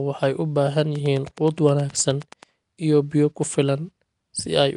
waxay u baahan yihiin quud wanaagsan iyo biyo ku filan si ay